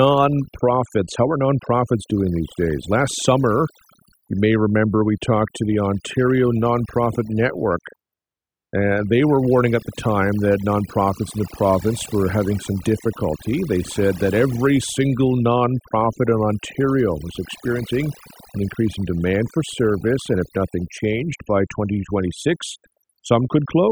nonprofits. How are nonprofits doing these days? Last summer, you may remember we talked to the Ontario Nonprofit Network, and they were warning at the time that nonprofits in the province were having some difficulty. They said that every single nonprofit in Ontario was experiencing an increase in demand for service, and if nothing changed by 2026, some could